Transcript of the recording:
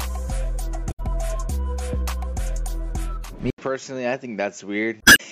Me personally, I think that's weird.